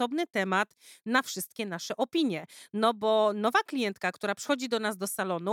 osobny temat na wszystkie nasze opinie opinię. No bo nowa klientka, która przychodzi do nas do salonu,